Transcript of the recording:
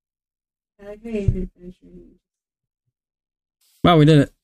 Wow, we did it.